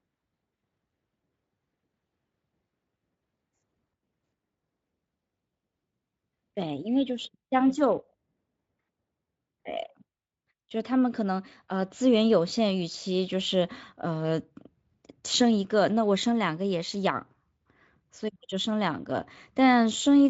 对，因为就是将就。就是他们可能呃资源有限，与其就是呃生一个，那我生两个也是养，所以我就生两个。但生一